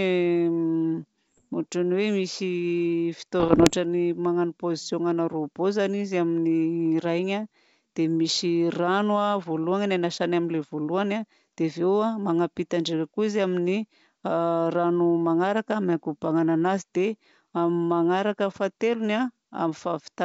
hoe, ohatran'ny hoe misy fitaovana ohatran'ny hoe magnano position ana robot zany izy amin'ny raha iny a, dia misy rano voalohany hanasany amin'ilay voalohany. Dia avy eo manampita ndraika koa izy amin'ny rano manaraka hanakobanana anazy dia amin'ny manaraka amin'ny fahatelony amin'ny fahavitana